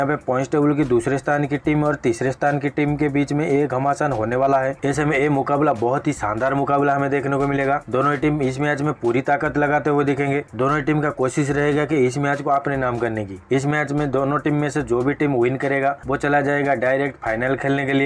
यहाँ पे point table की दूसरे स्थान की टीम और तीसरे स्थान की टीम के बीच में एक घमासान होने वाला है ऐसे में ये मुकाबला बहुत ही शानदार मुकाबला हमें देखने को मिलेगा दोनों टीम इस मैच में पूरी ताकत लगाते हुए दिखेंगे दोनों टीम का कोशिश रहेगा की इस मैच को अपने नाम करने की इस मैच में दोनों टीम में से जो भी टीम विन करेगा वो चला जाएगा डायरेक्ट फाइनल खेलने के